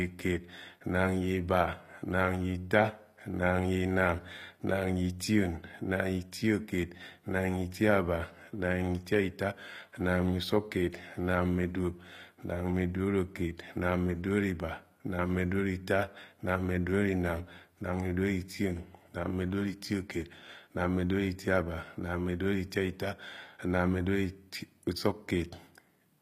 ànáng-ye-iba, anáng-ye-ita. anáng-yé-ináng. anáng-ye-itiòn. anáng-ye-ìtìdkéed, ánáng-ye-ìtiàbà, ànáng-ye-itiàita, ànáng-ye-ùsùkkéed, ánáng-ye-duop, ànáng-ye-duòlókéed, ànáng-ye-duòloibá, anáng-me-duòloita. anang-me-duoloinang, anang-me-duólòitión, anang-me-duoloitiokeed, anáng-me-duólóitiaba, anang-me-duoloitiaita